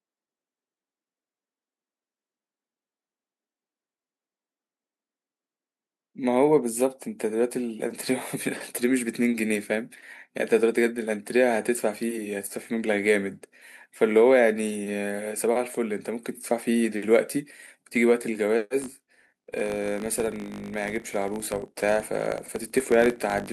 ما هو بالظبط انت دلوقتي الانتريه الانتريه مش باتنين جنيه فاهم يعني انت دلوقتي بجد الانتريه هتدفع فيه هتدفع فيه مبلغ جامد فاللي هو يعني آه، صباح الفل انت ممكن تدفع فيه دلوقتي وتيجي وقت الجواز آه، مثلا ما يعجبش العروسة وبتاع ف... فتتفقوا يعني تعدلوه